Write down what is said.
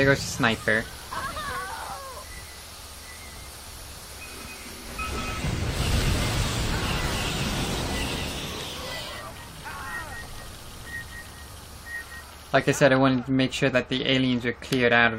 there goes the sniper. Like I said, I wanted to make sure that the aliens were cleared out